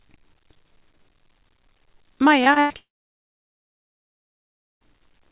Maja erklærer